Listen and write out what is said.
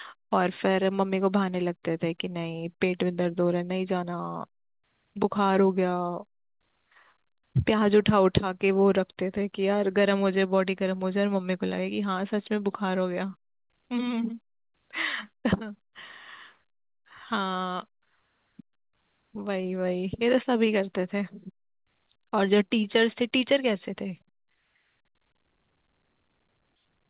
और फिर मम्मी को बहाने लगते थे कि नहीं पेट में दर्द हो रहा है नहीं जाना बुखार हो गया प्याज उठा उठा के वो रखते थे कि यार गर्म हो जाए बॉडी गर्म हो जाए और मम्मी को लगे कि हाँ सच में बुखार हो गया हम्म। हाँ वही वही ये तो सभी करते थे और जो टीचर्स थे टीचर कैसे थे